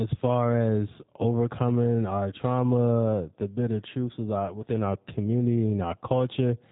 far as overcoming our trauma, the bitter truths within our community and our culture?